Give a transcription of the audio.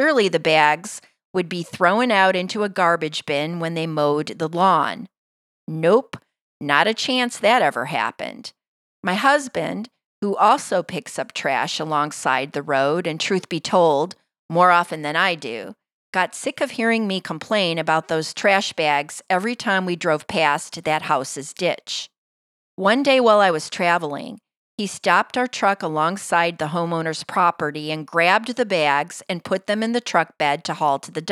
surely the bags would be thrown out into a garbage bin when they mowed the lawn. Nope, not a chance that ever happened. My husband, who also picks up trash alongside the road, and truth be told, more often than I do, got sick of hearing me complain about those trash bags every time we drove past that house's ditch. One day while I was traveling, he stopped our truck alongside the homeowner's property and grabbed the bags and put them in the truck bed to haul to the